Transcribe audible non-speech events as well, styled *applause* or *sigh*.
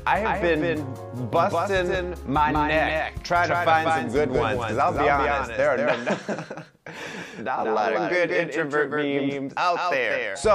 I have been busting my neck trying to find some good ones, because I'll be honest, there are not... *laughs* not a lot of good introvert memes out there.